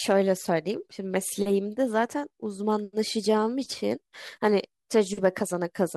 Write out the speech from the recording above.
Şöyle söyleyeyim. Şimdi mesleğimde zaten uzmanlaşacağım için hani tecrübe kazana kazana